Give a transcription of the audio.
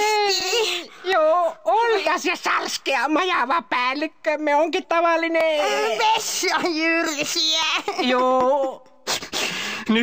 rakkaasti. Joo, Olga se salskea majava Me onkin tavallinen... jyrsiä. Joo. Nyt